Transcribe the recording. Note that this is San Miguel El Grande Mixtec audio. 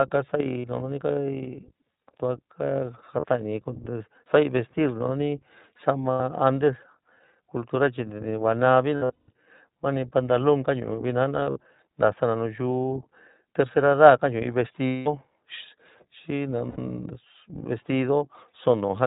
ka sa'í nu ni tuá ja jatain'í sa'í vestir sa'ama antes cultura chi kua naá vina mani pantalón ka ñuií vina jina'ayo ntasaá nayu tercera eda ka ñuuí vestido xi nan vestido su'unu ja